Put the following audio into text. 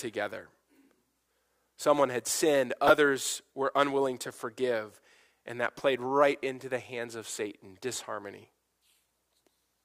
together. Someone had sinned, others were unwilling to forgive, and that played right into the hands of Satan disharmony.